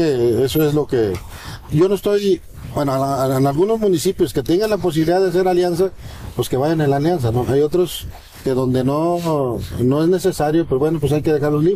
que eso es lo que... Yo no estoy bueno, en algunos municipios que tengan la posibilidad de hacer alianza, pues que vayan en la alianza, ¿no? Hay otros que donde no, no es necesario, pero bueno, pues hay que dejarlos